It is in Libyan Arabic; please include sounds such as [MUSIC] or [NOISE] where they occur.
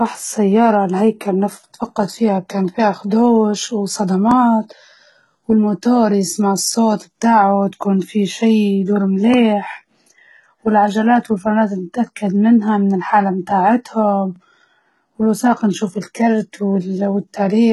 أول شي نفحص المحرك، ونتأكد إنه يشتغل، وما فيها أصوات غريبة، بعدين نشوف القوايم لو كانت بحالة كويسة، ولازم نتأكد من الفرامل، [HESITATION] إنها تشتغل كويس، وما ننسى نشيك على العداد كان واقعي، ونشوف لو في صدمات أو خربشات على